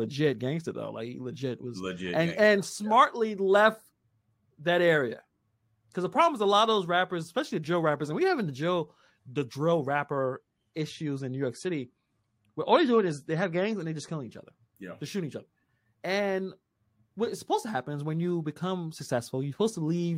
legit gangster though. Like he legit was legit and, and smartly yeah. left that area. Because the problem is a lot of those rappers, especially the drill rappers, and we having the drill, the drill rapper issues in New York City, where all they do doing is they have gangs and they just killing each other. Yeah. They're shooting each other. And what's supposed to happen is when you become successful, you're supposed to leave